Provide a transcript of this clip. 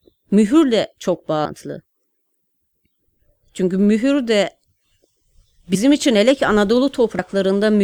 Mühürle çok bağlantılı. Çünkü mühür de Bizim için hele ki Anadolu topraklarında